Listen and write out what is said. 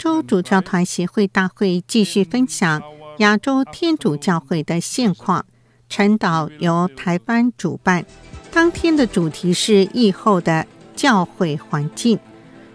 洲主教团协会大会继续分享亚洲天主教会的现况。陈岛由台湾主办，当天的主题是“疫后的教会环境”。